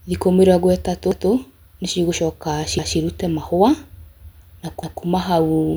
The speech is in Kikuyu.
thikũ mĩrongo ĩtatũ nĩ cigũcoka cirute mahũa na kuuma hau